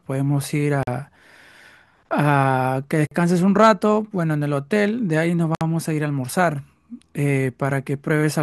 podemos ir a, a que descanses un rato, bueno, en el hotel, de ahí nos vamos a ir a almorzar eh, para que pruebes